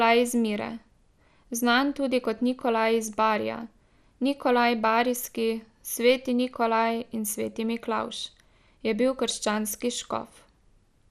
iz Mire, znan tudi kot Nikolaj iz Barija, Nikolaj Barijski, sveti Nikolaj in sveti Miklavž, je bil krščanski škof.